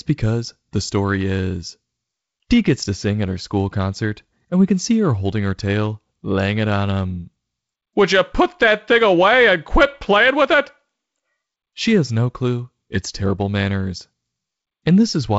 because the story is. Dee gets to sing at her school concert, and we can see her holding her tail, laying it on him. Would you put that thing away and quit playing with it? She has no clue. It's terrible manners. And this is why